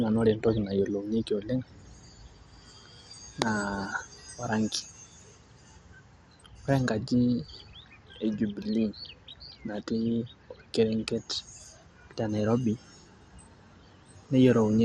nanu ore entoki nayiolounyieki oleng naa orangi ore enkaji e jubilee natii orkerenget te nairobi neyiolounyieki